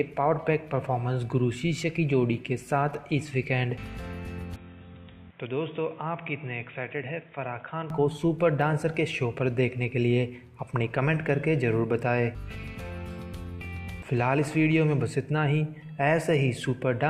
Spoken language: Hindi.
पावर पैक परफॉर्मेंस गुरु शीर्ष की जोड़ी के साथ इस वीकेंड तो दोस्तों आप कितने एक्साइटेड है फराह खान को सुपर डांसर के शो पर देखने के लिए अपने कमेंट करके ज़रूर बताएं फ़िलहाल इस वीडियो में बस इतना ही ऐसे ही सुपर